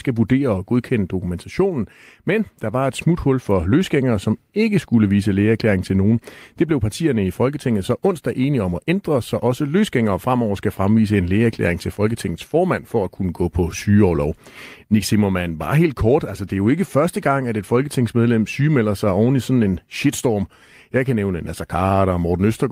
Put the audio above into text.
skal vurdere og godkende dokumentationen. Men der var et smuthul for løsgængere, som ikke skulle vise lægeerklæring til nogen. Det blev partierne i Folketinget så onsdag enige om at ændre, så også løsgængere fremover skal fremvise en lægeerklæring til Folketingets formand for at kunne gå på sygeoverlov. Nick Zimmermann, bare helt kort, altså det er jo ikke første gang, at et folketingsmedlem sygemelder sig oven i sådan en shitstorm. Jeg kan nævne Nasser Carter og Morten Østergaard.